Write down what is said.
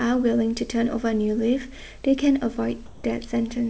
are willing to turn over a new leaf they can avoid that sentence